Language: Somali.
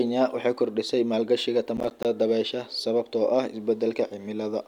Kenya waxay kordhisay maalgashiga tamarta dabaysha sababtoo ah isbeddelka cimilada.